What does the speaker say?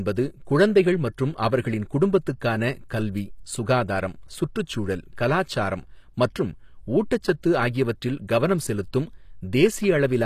என்பது குழந்தைகள் மற்றும் அவர்களின் குடும்பத்துக்கான கல்வி, சுகாதாரம், சுற்றுச்சூழல், கலாச்சாரம் மற்றும் ஊட்டச்சத்து ஆகியவற்றில் கவனம் செலுத்தும் தேசிய அளவிலான